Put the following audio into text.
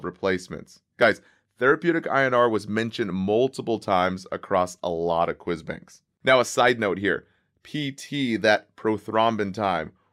replacements. Guys, therapeutic INR was mentioned multiple times across a lot of quiz banks. Now, a side note here PT, that prothrombin time,